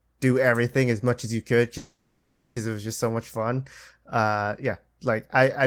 do everything as much as you could because it was just so much fun, uh, yeah, like I I